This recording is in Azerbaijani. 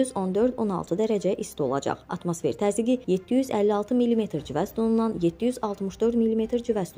14-16 dərəcə isti olacaq. Atmosfer təzyiqi ləzgi 756 mm civəz donundan 764 mm civəz